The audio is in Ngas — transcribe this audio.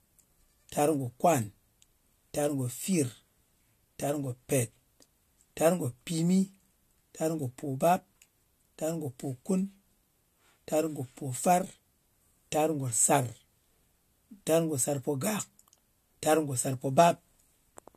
tar ngo kwa, tar ngo fir, tar ngo pèt, tar ngo pimi, tar ngo pòbap, tak ngo pokun, tar ngo pofar, tar ngo sar, tar ngo sarpogak, tar ngo sarpobap,